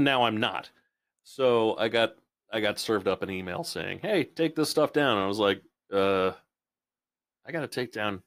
now I'm not. So I got I got served up an email saying, "Hey, take this stuff down." And I was like, "Uh, I got to take down